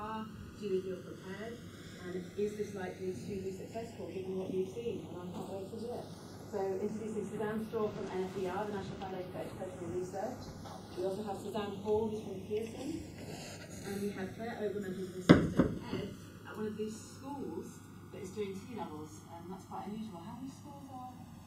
far, do they feel prepared, and is this likely to be successful given what you've seen, and I can't wait to hear. So introducing Suzanne Straw from NFER, the National Foundation for Educational Research. We also have Suzanne Hall, who's from Pearson, and we have Clare Oberman, who's an assistant head at one of these schools that is doing T levels, and that's quite unusual. How many schools are?